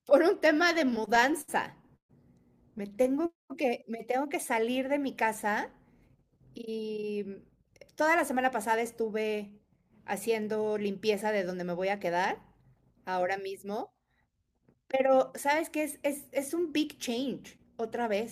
por un tema de mudanza. Me tengo que, me tengo que salir de mi casa Y mm, toda la semana pasada estuve haciendo limpieza de donde me voy a quedar ahora mismo, pero sabes que es, es, es un big change otra vez.